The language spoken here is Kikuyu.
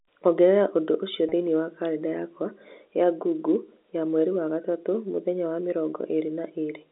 ongerera ũndũ ũcio thĩinĩ wa kalenda yakwa ya google ya mweri wa gatatũ mũthenya wa mĩrongo ĩĩrĩ na ĩĩrĩ